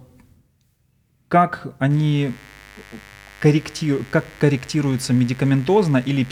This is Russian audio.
как они корректиру... как корректируется медикаментозно или